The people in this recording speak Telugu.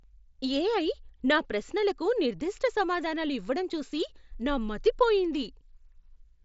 ఏఐ నా ప్రశ్నలకు నిర్దిష్ట సమాధానాలు ఇవ్వడం చూసి నా మతి పోయింది.